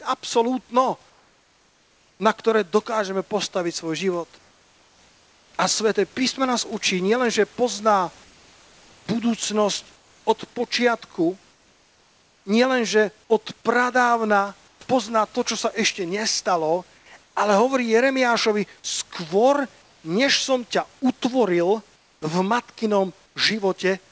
absolútno, na ktoré dokážeme postaviť svoj život. A svete písme nás učí nielen, že pozná budúcnosť od počiatku, nielen, že od pradávna pozná to, čo sa ešte nestalo, ale hovorí Jeremiášovi, skôr, než som ťa utvoril v matkinom živote,